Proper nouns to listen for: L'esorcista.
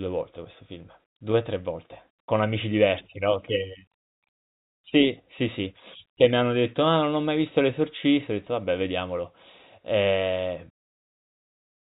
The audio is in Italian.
2 volte questo film, 2 o 3 volte, con amici diversi, no, che Sì, sì, sì, che mi hanno detto: "Ah, non ho mai visto L'esorcista", ho detto: "Vabbè, vediamolo". Ehm, v è è l'horror